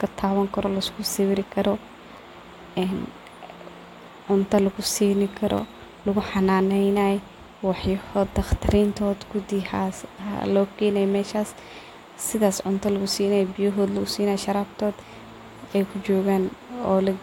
karo liskusawir karo ,lagubashalayo , sidas ay kunoyihin. meshs sidas cunto lugusinay biya lagusinay sharabkod